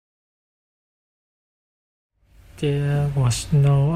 She decided that there was no